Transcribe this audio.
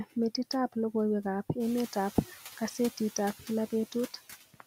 metitab logoywekab emetab kasetitab kila betut